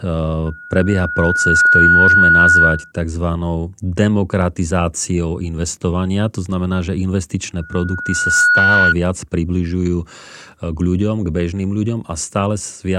e, prebieha proces, ktorý môžeme nazvať tzv. demokratizáciou investovania. To znamená, že investičné produkty sa stále viac približujú k ľuďom, k bežným ľuďom a stále viac